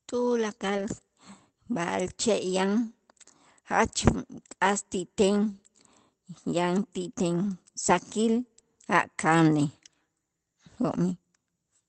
Tulakal b'a'alche' yan jach k'as ti ten yan ti ten saakil a' kanej jo'mij.